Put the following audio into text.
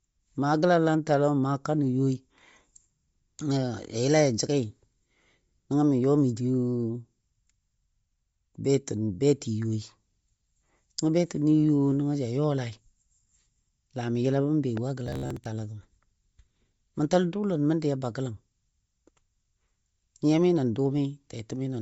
maa gəlalantalo mə maa kanɔ yoi ja yəla ja jəgɨ nəngɔ yɔ mə you betɨ betɨ yoi, nəngɔ betɨni yo nəngɔ ja yɔlai. La mə yəlabɔ n be wo gəlalantalo gəm. Mə təl dʊlən məndi a Bagalang, nyiyami nan dʊmi tɛtɛmi nən